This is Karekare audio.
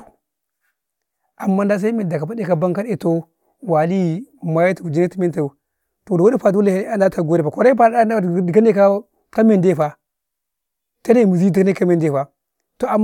amman daa sai men dau buɗi, ka ban ka ɗe, toh walii, ma ye tu ja ne tu men tau'i to dawa ɗi faa, dole sai ya nau kau gori faa, dole sai ya nau kau gori faa, ko ya ne ka bay, du ka ne men de fa, fa toh, amman